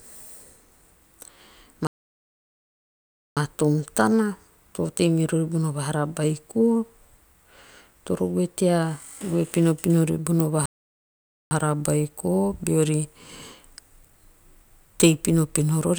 tom tana to tei mirori bono vahara beiko beori tei pinopino rori